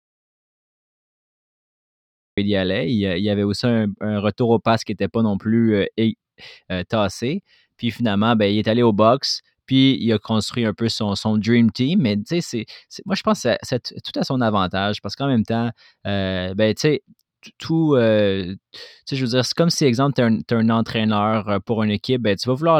Brady allait. Il, y avait aussi un, retour au pass qui n'était pas non plus euh, tassé. Puis finalement, ben, il est allé au box. Puis il a construit un peu son, dream team. Mais tu sais, moi je pense que c'est tout à son avantage parce qu'en même temps, ben, tu sais, tout. Euh, je veux dire, c'est comme si, exemple, tu es, un entraîneur euh, pour une équipe, ben, tu vas vouloir